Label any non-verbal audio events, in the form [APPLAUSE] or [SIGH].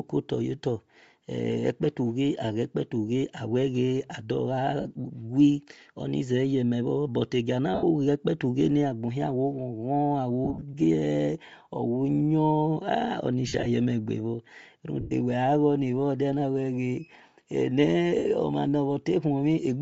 amokotayota epatuve awega adogaghii onivaweyemio but aqaniqo qapayuve na aqiaiyo qhon qhon owo qaéé owonin a oniqash ywmiqave ruda weavawanive odiniwea [HESITATION] ovenove tawhoni